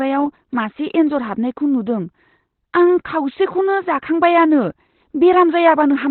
संग्रायाव मासे एन्जर हाबनायखौ नुदों। आं खावसेखौनो जाखांबायआनो, बेराम जायाबानो